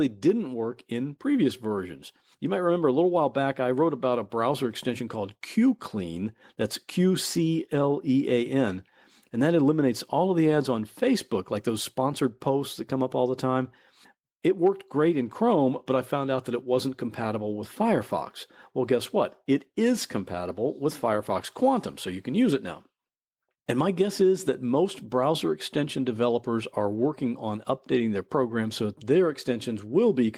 they didn't work in previous versions. You might remember a little while back, I wrote about a browser extension called QClean. That's Q C L E A N. And that eliminates all of the ads on Facebook, like those sponsored posts that come up all the time. It worked great in Chrome, but I found out that it wasn't compatible with Firefox. Well, guess what? It is compatible with Firefox Quantum, so you can use it now. And my guess is that most browser extension developers are working on updating their programs so that their extensions will be